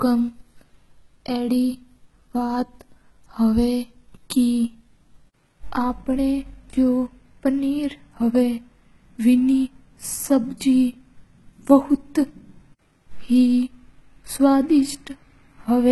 हुकूम आधी बात हवा के अपना पानी हव जक रे सब्जी बोथ मस्त